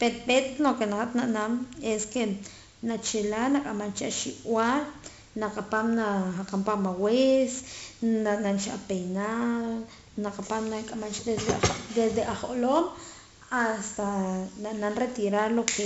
peet peet lo que hat na naam es que hat na chala na k'amaancha a xi'b'al na kapaam na jakaam awiis na naam cha a peinado desde a jolom hasta na naam retirar lo que